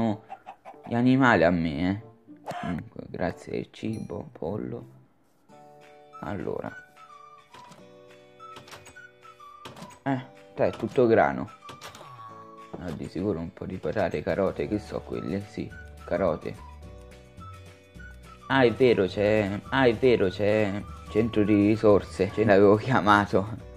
gli animali a me, eh. Comunque, grazie del cibo, pollo. Allora. Eh, te è tutto grano. Ah, di sicuro un po' di patate, carote, che so quelle, sì, carote. Ah, è vero, c'è... Centro di risorse, l'avevo chiamato.